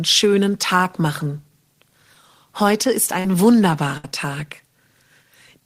schönen Tag machen. Heute ist ein wunderbarer Tag.